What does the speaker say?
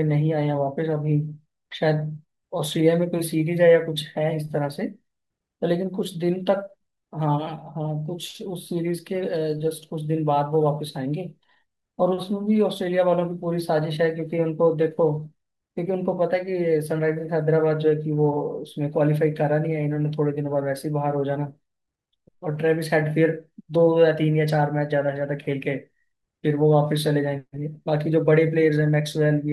नहीं आए हैं वापस अभी शायद ऑस्ट्रेलिया में कोई सीरीज है या कुछ है इस तरह से तो लेकिन कुछ दिन तक हाँ हाँ कुछ उस सीरीज के जस्ट कुछ दिन बाद वो वापस आएंगे और उसमें भी ऑस्ट्रेलिया वालों की पूरी साजिश है क्योंकि उनको देखो क्योंकि उनको पता है कि सनराइजर्स हैदराबाद जो है कि वो उसमें क्वालिफाई करा नहीं है इन्होंने थोड़े दिनों बाद वैसे ही बाहर हो जाना और ट्रेविस हेड फिर दो या तीन या चार मैच ज्यादा से ज्यादा खेल के फिर वो वापस चले जाएंगे बाकी जो बड़े प्लेयर्स हैं मैक्सवेल